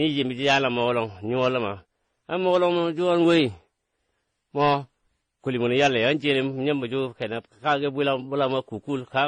nəji jəjalən a mugɔ lɔng nyuwa ləma a mugɔ lɔng mɔno juwanɔ wai mɔ kuli munɔ yal le an jeli munyimbɔ ju kena kake bwila bula mɔ kuu kul kage